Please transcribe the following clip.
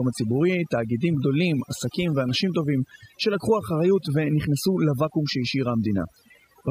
הציבורי. תאגידים גדולים, עסקים ואנשים טובים שלקחו אחריות ונכנסו לוואקום שהשאירה המדינה.